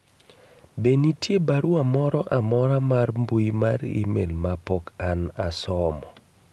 be nitie barua moro amora mar mbui mar email ma pok an pok asomo